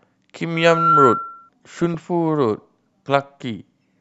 Kim Yam Road Shunfu Road Clarke